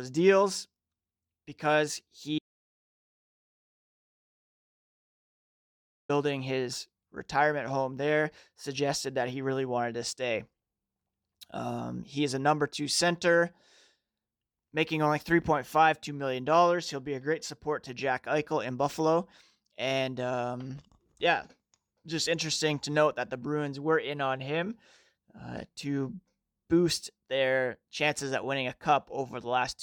deals because he building his retirement home there suggested that he really wanted to stay. Um, he is a number two center making only $3.52 million. He'll be a great support to Jack Eichel in Buffalo. And um, yeah, just interesting to note that the Bruins were in on him uh, to boost their chances at winning a cup over the last